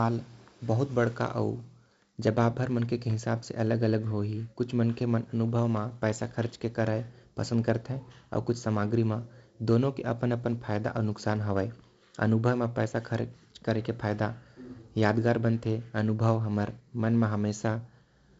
अनुभव म पैसा खर्च करे से ओ यादगार